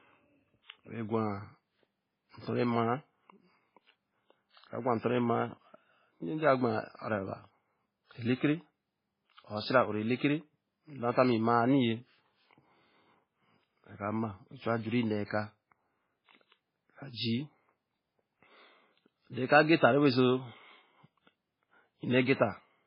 we gwāa ntɔ̃ rɛ maa, ɛka gwa ntɔ̃ rɛ maa njenje gwa earaba lekere or sira'o lekere be nteami mmaaɛrie. Mgama, chu ajurii nɛɛka mgajii. Ade ka geta nɛboso nnɛ geta